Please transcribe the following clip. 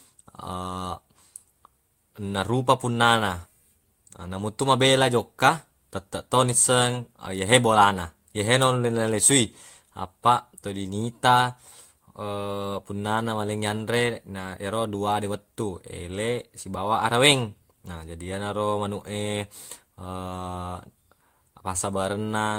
narupa punnana namo to mabela jokka tetteq to nisseng yehe bolana yehe nonro nalesui apaq toli nita punnana malengngi anre na yero dua de wettu ele sibawa araweng na jadi yenaro manuq e fassabarenna